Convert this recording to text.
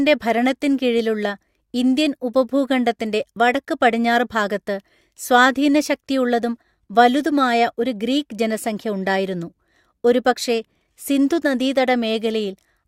ഭരണത്തിൻ കീഴിലുള്ള ഇന്ത്യൻ ഉപഭൂഖണ്ഡത്തിന്റെ വടക്ക് പടിഞ്ഞാറ് ഭാഗത്ത് സ്വാധീനശക്തിയുള്ളതും വലുതുമായ ഒരു ഗ്രീക്ക് ജനസംഖ്യ ഉണ്ടായിരുന്നു, ഒരുപക്ഷേ സിന്ധുനദീതട മേഖലയിൽ